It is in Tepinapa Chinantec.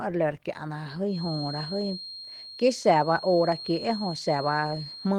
re lǿ ra kiá’na jýn jööra jýn kí xa bá óora kiée’ ejö xaba jmýy